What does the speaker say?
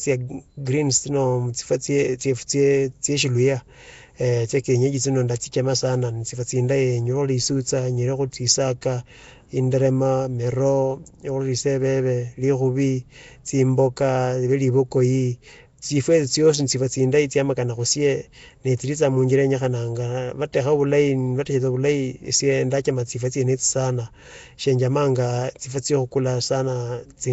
chya greens chino chifwa chie chie chiyefwe chino chyeshuluhya eeh chia kienyeji sindo ndachichama sana nechifwa chindayi inyilekho lisucha inajilekho chisaka inderemma miroo isebebe likhubi chimboka libokoi chifwa icho chyosi nachibaa chindayi chia amakana kesie nechikicha muinjila yenyekhana batekha bulay iin bateka bulayii isie ndachama chifwa chiro sana chye